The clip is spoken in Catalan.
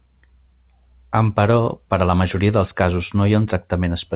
Emperò, per a la majoria dels casos no hi ha un tractament